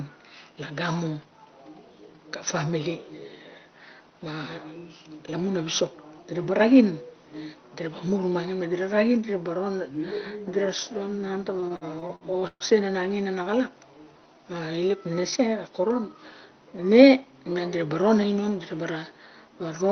a wisok diravva raxin dira ba murumangin me dira raxin dira ba ron ana tawa ongasen nungin ara xalap ma ilep nenese xa koron ne ma dira a ron a inom bara ron